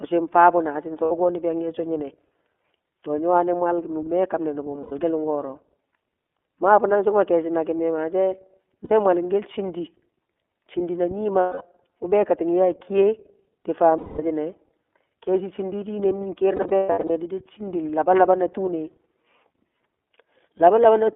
shing faabu naashin wuko nibi yan yeshi so nyine to nyi wani mwal me kamne nubu mwal kel woro mabu nangshi keshi nakin mi maashe me mwallinel chindi chindi na nyi mah bekattin ya kiye di faan naashine keshi chindi min liyer na bekatine dishi chindi lanalaba na tuune labalaba na